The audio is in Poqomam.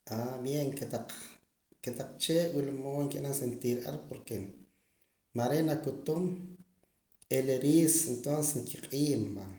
bien kotaq kotaq chee' wula mood nkib'an sentir ar porque mareen nakutuum n'ila riis entonces kiq'iim.